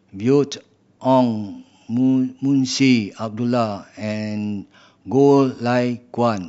Oon Munshi Abdullah and Goh Lay Kuan